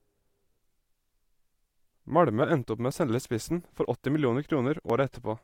Malmö endte opp med å selge spissen for 80 millioner kroner året etterpå.